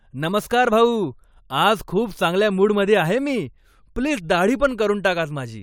नमस्कार भाऊ. आज खूप चांगल्या मूडमध्ये आहे मी. प्लीज दाढीपण करून टाक आज माझी.